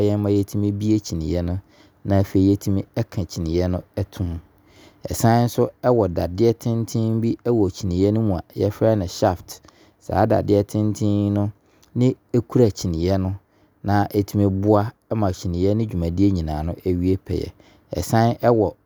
yɛn ma yɛtumi bue kyinieɛ no, na afei, yɛtumi ɛka kyinieɛ no pto mu. Ɔsane nso ɛwɔ dadeɛ tenten bi ɛwɔ kyiniɛe no mu a yɛfrɛ no shaft. Saa dadeɛ tenten yi no na ɛkura kkyiniɛ no na ɛtumi boa kyinieɛ no dwumadie nyinaa ma ɛwie pɛyɛ. Ɛsane wɔ